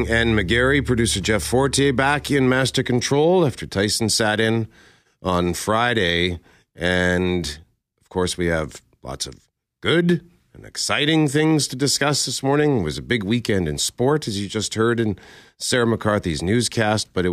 and McGarry, producer Jeff Forte back in Master Control after Tyson sat in on Friday. And of course, we have lots of good and exciting things to discuss this morning. It was a big weekend in sport, as you just heard in Sarah McCarthy's newscast, but it